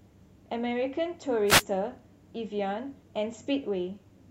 American Tourister Evian and Speedway